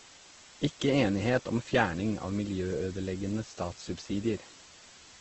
Ikke enighet om fjerning av miljø-ødeleggende statssubsidier.